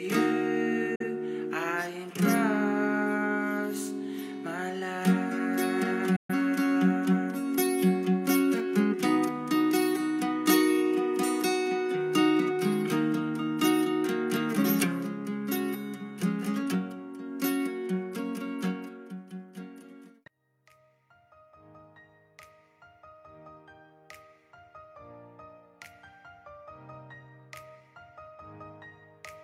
you I am.